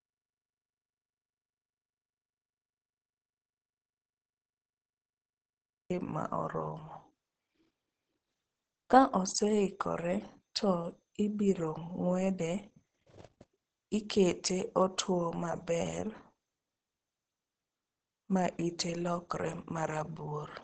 ma oromo . Ka oseikore to ibiro ng'wede ikete otuo maber ma ite lokre marabuor.